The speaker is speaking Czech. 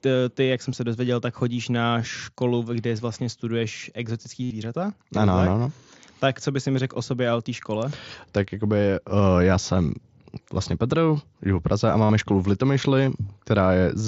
ty, jak jsem se dozvěděl, tak chodíš na školu, kde vlastně studuješ exotický zvířata? Ano, ano, ano. Tak co bys mi řekl o sobě a o té škole? Tak jakoby uh, já jsem vlastně Petr, žiju v Praze a máme školu v Litomyšli, která je